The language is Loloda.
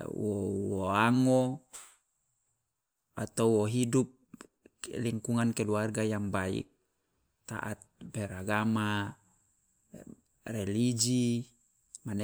wo wo wango atau wo hidup ke- lingkungan keluarga yang baik, taat beragama, religi, manege